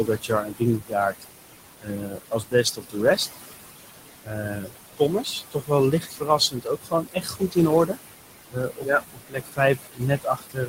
Pogacar en Vingegaard als best of the rest. Thomas, toch wel licht verrassend, ook gewoon echt goed in orde. op, op plek 5, net achter, of